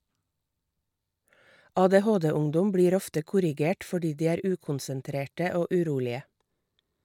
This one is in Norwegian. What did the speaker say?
- ADHD-ungdom blir ofte korrigert fordi de er ukonsentrerte og urolige.